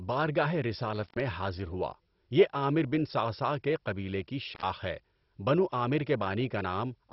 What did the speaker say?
بارگاہِ رسالت میں حاضر ہوا۔ یہ عامر بن صَعصَعہ کے قبیلے کی شاخ ہے۔ بنو عامر کے بانی کا نام